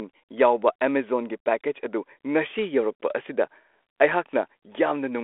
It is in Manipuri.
ꯌꯥꯎꯕ ꯑꯦꯃꯖꯣꯟꯒꯤ ꯄꯦꯀꯦꯖ ꯑꯗꯨ ꯉꯁꯤ ꯌꯧꯔꯛꯄ ꯑꯁꯤꯗ ꯑꯩꯍꯥꯛꯅ ꯌꯥꯝꯅ